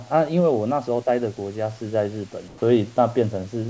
啊，因为我那时候待的国家是在日本，所以那变成是